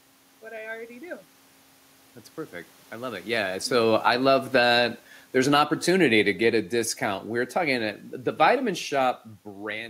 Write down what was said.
what I already do. That's perfect. I love it. Yeah. Mm-hmm. So I love that there's an opportunity to get a discount. We're talking the Vitamin Shoppe branded